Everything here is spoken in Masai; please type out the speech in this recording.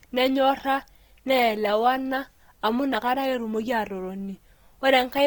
nenyorra, ne elewana amu inakata ake etumoki aatotoni. Ore enkae